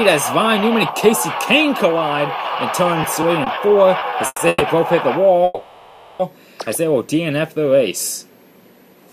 as Ryan Newman and Kasey Kahne collide and turn three and four as they both hit the wall, as they will DNF the race.